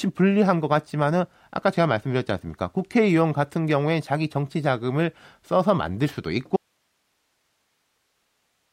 불리한 것 같지만은 아까 제가 말씀드렸지 않습니까? 국회의원 같은 경우에 자기 정치 자금을 써서 만들 수도 있고